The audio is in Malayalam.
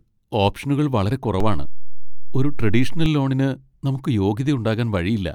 ഓപ്ഷനുകൾ വളരെ കുറവാണ് ! ഒരു ട്രെഡീഷണൽ ലോണിന് നമുക്ക് യോഗ്യത ഉണ്ടാകാൻ വഴിയില്ല .